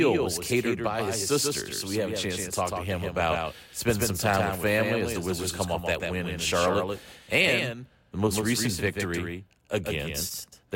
meal was catered by his sister, so we have a chance to talk to him about spending some time with family as the Wizards come off that win in Charlotte and the most recent victory against